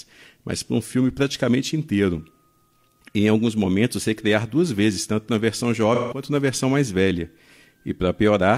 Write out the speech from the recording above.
mas para um filme praticamente inteiro. E em alguns momentos recriar duas vezes, tanto na versão jovem quanto na versão mais velha. E para piorar,